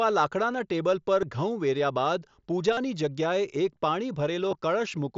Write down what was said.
લાકડાના ટેબલ પર ઘઉં વેર્યા બાદ, પૂજાની જગ્યાએ એક પાણી ભરેલો કળશ